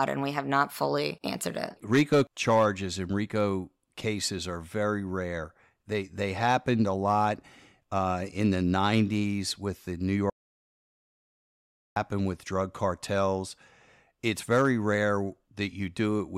and we have not fully answered it. RICO charges and RICO cases are very rare. They they happened a lot uh, in the '90s with the New York happen with drug cartels it's very rare that you do it